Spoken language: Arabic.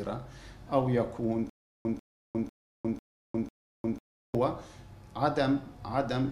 أو يكون هو عدم عدم